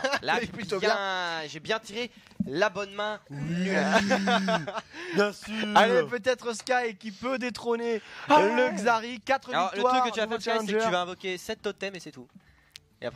Là j'ai bien, bien tiré la bonne main. bien sûr. Allez peut-être Sky qui peut détrôner ah le Xari 4 victoires. Le truc que tu vas faire Sky c'est que tu vas invoquer 7 totems et c'est tout. Et après,